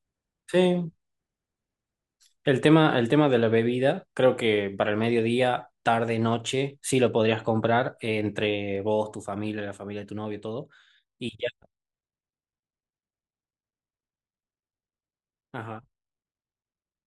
Sí, el tema, el tema de la bebida, creo que para el mediodía, tarde, noche, sí lo podrías comprar entre vos, tu familia, la familia de tu novio, todo. Y ya. Ajá.